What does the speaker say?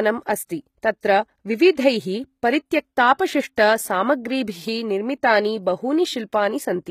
अस्ति, तत्र विविधैः परित्यक्तापशिष्टसामग्रीभिः निर्मितानि बहूनि शिल्पानि सन्ति।